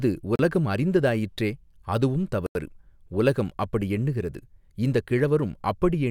இது உலகம் அறிந்ததாயிற்றே அதுவும் தவறு உலகம் அப்படி எண்ணுகிறது இந்தக் கிழவரும் அப்படி